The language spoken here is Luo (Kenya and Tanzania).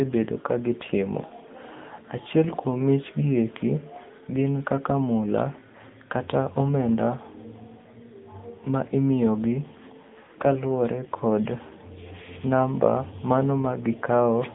kagitimo. Achiel kuom mich gi eki gin kaka mula kata omenda ma imiyogi kaluwore kod namba mano ma gikawo